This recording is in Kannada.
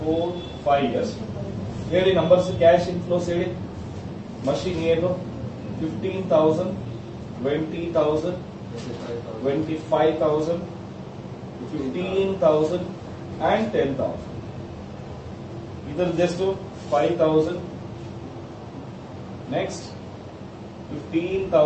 ಫೋರ್ ಫೈವ್ ಇಯರ್ಸ್ ಹೇಳಿ ನಂಬರ್ಸ್ ಕ್ಯಾಶ್ ಇನ್ಫ್ಲೋಸ್ ಹೇಳಿ ಮಷೀನ್ ಏನು fifteen thousand twenty thousand twenty five thousand fifteen thousand and ten thousand ಇದರ್ ಇದರದ್ದೆಷ್ಟು ಫೈವ್ ತೌಸಂಡ್ ನೆಕ್ಸ್ಟ್ ಫಿಫ್ಟೀನ್